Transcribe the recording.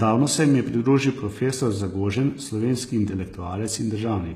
Nedavno se jim je pridružil profesor Zagožen, slovenski intelektualec in državnik.